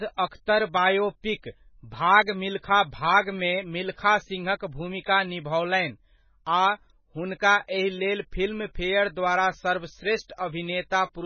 Akhtar biopic 'Bhaag Milkha भाग'मे मिल्खा सिंहक भूमिका निभओलनि आ हुनका एहि लेल फिल्मफेयर द्वारा सर्वश्रेष्ठ अभिनेता